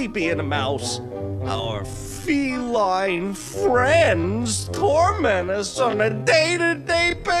being a mouse. Our feline friends torment us on a day to day